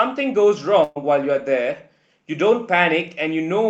something goes wrong while you're there you don't panic and you know